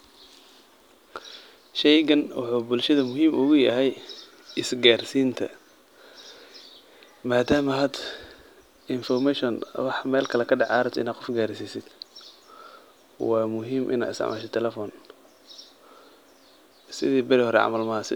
Shaygan wuxuu bulshada muhiim ugu yahay isgaarsiinta. Maadama had information wax meel kala kadhacay aad rabtid in aad gaarsiisid, waa muhiim inaad isticmaashid telephone. Sidii ber hore camal maaha.